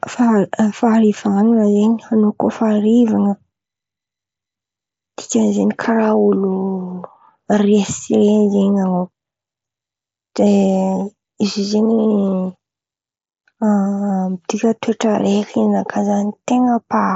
faha- faharivan̈a zen̈y an̈ao kô fa rivan̈a dikany zen̈y karàha olo resy zen̈y an̈ao, de izy io zen̈y midika toetra raiky zen̈y ninakà zen̈y mpahazo